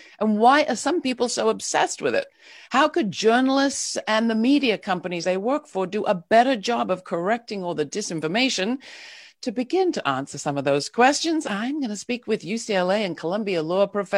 And why are some people so obsessed with it? How could journalists and the media companies they work for do a better job of correcting all the disinformation to begin to answer some of those questions, I'm going to speak with UCLA and Columbia Law Professor